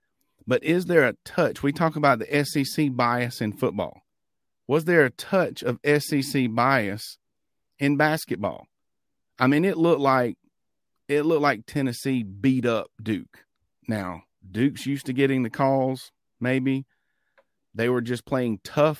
But is there a touch? We talk about the SEC bias in football. Was there a touch of SEC bias in basketball? I mean, it looked like it looked like Tennessee beat up Duke. Now, Duke's used to getting the calls, maybe. They were just playing tough.